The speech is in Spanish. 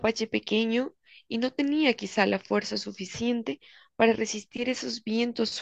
mapache pequeño y no tenía quizá la fuerza suficiente para resistir esos vientos